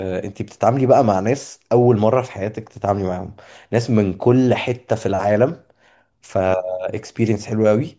آه انتي بتتعاملي بقى مع ناس اول مره في حياتك تتعاملي معاهم ناس من كل حته في العالم ف اكسبيرينس حلوه قوي